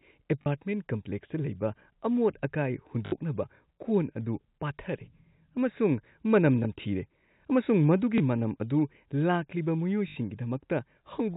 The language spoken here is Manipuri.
ꯑꯦꯄꯥꯔꯠꯃꯦꯟꯠ ꯀꯝꯄ꯭ꯂꯦꯛꯁꯇ ꯂꯩꯕ ꯑꯃꯣꯠ-ꯑꯀꯥꯏ ꯍꯨꯟꯗꯣꯛꯅꯕ ꯀꯣꯟ ꯑꯗꯨ ꯄꯥꯊꯔꯦ ꯑꯃꯁꯨꯡ ꯃꯅꯝ ꯅꯝꯊꯤꯔꯦ ꯑꯃꯁꯨꯡ ꯃꯗꯨꯒꯤ ꯃꯅꯝ ꯑꯗꯨ ꯂꯥꯛꯂꯤꯕ ꯃꯤꯌꯣꯏꯁꯤꯡꯒꯤꯗꯃꯛꯇ